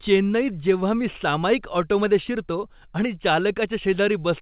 चेन्नईत जेव्हा मी सामायिक ऑटोमध्ये शिरतो आणि चालकाच्या शेजारी